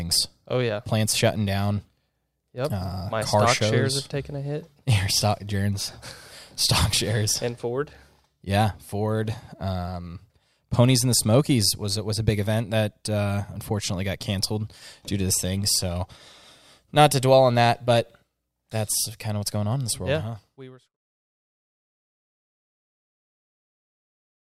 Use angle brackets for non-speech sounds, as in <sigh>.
things. Oh yeah, plants shutting down. Yep, uh, my car stock shows. shares have taken a hit. <laughs> Your stock, Jaren's <laughs> stock shares and Ford. Yeah, Ford. Um, Ponies in the Smokies was was a big event that uh, unfortunately got canceled due to this thing. So, not to dwell on that, but that's kind of what's going on in this world. Yeah, huh? we were scrolling through a bunch of the feeds and couldn't